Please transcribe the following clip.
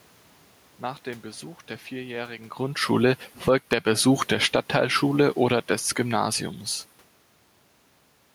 Nach dem Besuch der vierjährigen Grundschule folgt der Besuch der Stadtteilschule oder des Gymnasiums.